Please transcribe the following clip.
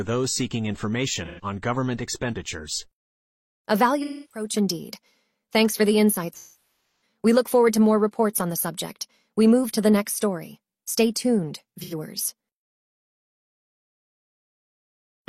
those seeking information on government expenditures. A valuable indeed. Thanks for the insights, We look forward to more reports on the subject. We move to the next story. Stay tuned, viewers.